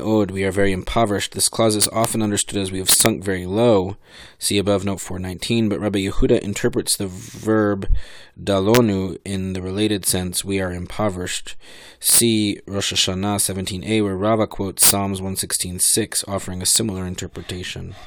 me'od, we are very impoverished. This clause is often understood as we have sunk very low. See above note 419. But Rabbi Yehuda interprets the verb dalonu in the related sense, we are impoverished. See Rosh Hashanah 17a, where Rava quotes Psalms 116.6, offering a similar interpretation.